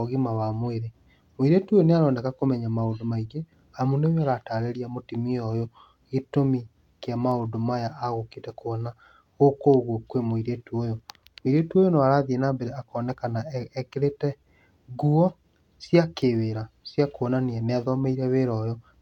ũgima wa mwĩri. Mũirĩtu ũyũ nĩaroneka kũmenya maũndũ maingĩ, amu nĩwe ũratarĩria mũtumia ũyũ gĩtũmi kĩa maũndũ maya agukĩte kuona gũkũ ũguo kwĩ mũirĩtu ũyũ. Mũirĩtu ũyũ no arathiĩ nambere akonekana e ekĩrĩte nguo cia kĩwĩra cia kuonania nĩathomeire wĩra ũyũ